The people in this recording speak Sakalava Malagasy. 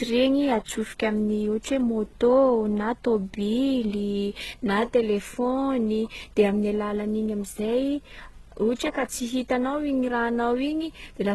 regny, atsofoky amin’ny ohatry hoe môtô, na tômbily, na telefaony. De amin’ny alalan’igny am’zay, ohatra hoe ka tsy hitanao igny raha anao igny, de